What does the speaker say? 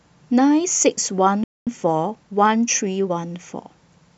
nine six one four one three one four